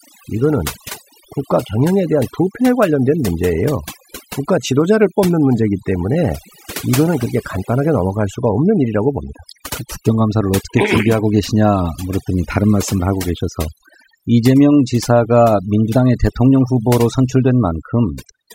이거는 국가 경영에 대한 부패에 관련된 문제예요. 국가 지도자를 뽑는 문제이기 때문에 이거는 그렇게 간단하게 넘어갈 수가 없는 일이라고 봅니다. 그 국정감사를 어떻게 준비하고 계시냐 물었더니 다른 말씀을 하고 계셔서 이재명 지사가 민주당의 대통령 후보로 선출된 만큼